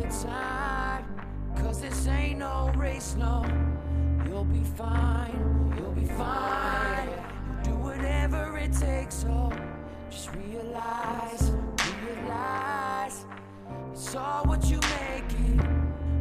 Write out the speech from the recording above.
it time Cause this ain't no race, no You'll be fine, you'll be fine You'll do whatever it takes, oh Just realize, realize It's all what you made